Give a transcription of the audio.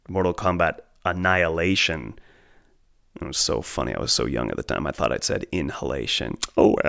Mortal Kombat Annihilation. It was so funny. I was so young at the time. I thought I'd said inhalation. Oh,